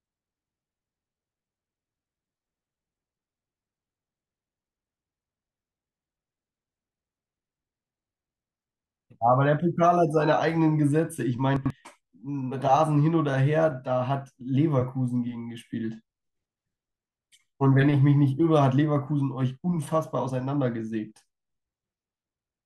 Aber der Pokal hat seine eigenen Gesetze. Ich meine, Rasen hin oder her, da hat Leverkusen gegen gespielt. Und wenn ich mich nicht irre, hat Leverkusen euch unfassbar auseinandergesägt.